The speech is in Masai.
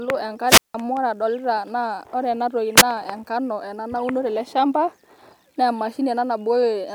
enkare amu ore adolita naa ore enatoki naa enkano ena nabulu tele shamba ,naa emashini ena nabukoki